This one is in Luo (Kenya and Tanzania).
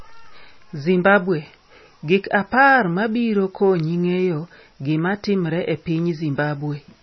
Zimbabwe: Gik 10 mabiro konyi ng'eyo gima timre e piny Zimbabwe